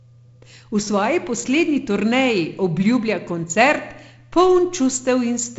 V svoji poslednji turneji, obljublja koncert, poln čustev in